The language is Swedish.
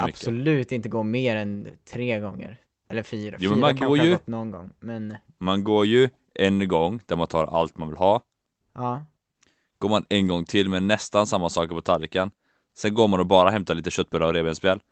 absolut inte gå mer än tre gånger Eller fyra, jo, fyra man kanske går ju, gått någon gång men... Man går ju en gång där man tar allt man vill ha Ja. Går man en gång till med nästan samma saker på tallriken. Sen går man och bara hämtar lite köttbullar och revbensspjäll.